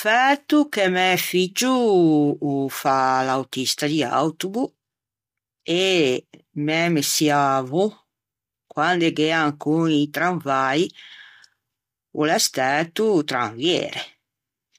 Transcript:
fæto che mæ figgio o fa l'autista di autobo e mæ messiavo quande gh'ea ancon i tranvai o l'é stæto tranviere